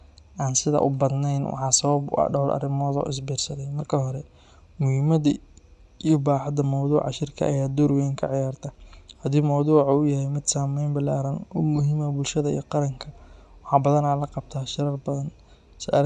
aan sidaa u badnayn waxaa sabab u ah dhowr arrimood oo is biirsaday. Marka hore, muhiimadda iyo baaxadda mawduuca shirka ayaa door weyn ka ciyaarta; haddii mowduuca uu yahay mid saameyn ballaaran leh oo muhiim u ah bulshada iyo qaranka, waxaa badanaa la qabtaa shirar badan si